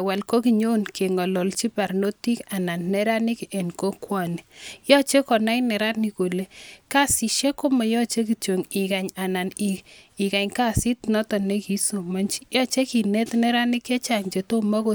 kewal ko kinyon keng'alalchi parnotik anan neranik en kokwani. Yache konai neranik kole kasishek ko ma yache kityo ikany kasit notok ne ki isomanchi. Yache kinet neranik che chang' che toma